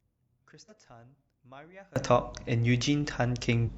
Christopher Tan Maria Hertogh and Eugene Tan Kheng